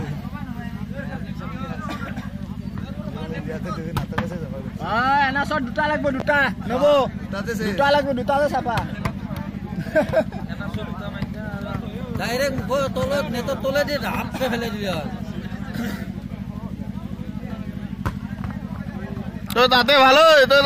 ওপৰ তলত নেটৰ তলেদি ৰাপছে ফেলাই দিলে তো তাতে ভালো তো